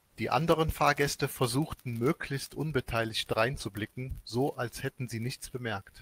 Die anderen Fahrgäste versuchten möglichst unbeteiligt dreinzublicken, so als hätten sie nichts bemerkt.